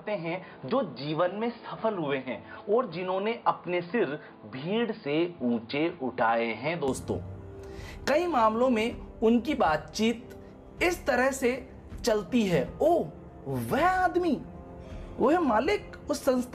करते हैं जो जीवन में सफल हुए हैं और जिन्होंने अपने सिर भीड़ से ऊंचे उठाए हैं दोस्तों कई मामलों में उनकी बातचीत इस तरह से चलती है ओ वह आदमी वह मालिक उस संस्था